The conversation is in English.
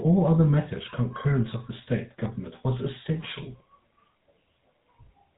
all other matters concurrence of the State Government was essential.